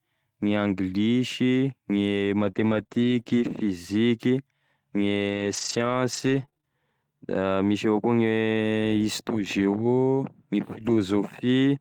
gny anglisy, gne matematiky, fiziky, gne siansy, misy avao koa gne histo-geo, gne filôzofia,